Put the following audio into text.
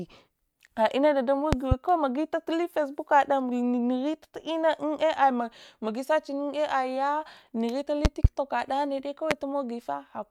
had inunda dai tumogi kawai magi tali facebook kade nughit inna un ai magi searching un ai yah nughili tiktokad nede kawal tumogifah